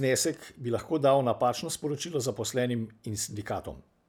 znesek bi lahko dal napačno sporočilo zaposlenim in sindikatom.